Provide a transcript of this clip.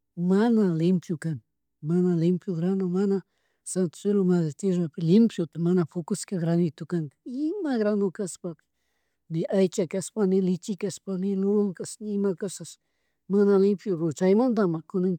mana, limpu kan mana limpu grano mana limpuita mana fukushka granitu kan. Ima granukashpaka, ni aycha, ni leche kashpa ni lulun kashpa, nima kashash mana limpu chaymunta ma kuna